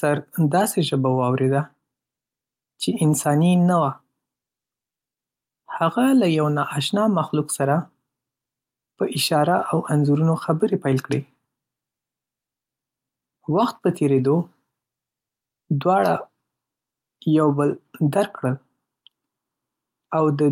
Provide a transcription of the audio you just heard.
داسې ژبه واورېده چې انساني نه وه. هغه له یو ناشنا مخلوق سره په اشاره او انځورونو خبرې پیل کړې. وخت په تېرېدو، دواړه یو بل درک کړل او د